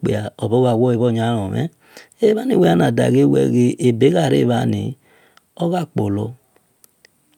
v-pia eghaku wek olebhu yon lomhen ebhani wek yan na dahe ebe gharr bha okpolor